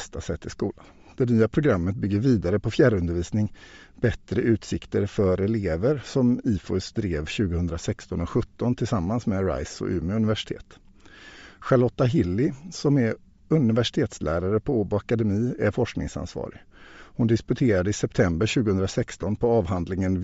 bästa sätt i skolan. Det nya programmet bygger vidare på fjärrundervisning, bättre utsikter för elever som Ifous drev 2016 och 2017 tillsammans med RISE och Umeå universitet. Charlotta Hilly, som är universitetslärare på Åbo Akademi, är forskningsansvarig. Hon disputerade i september 2016 på avhandlingen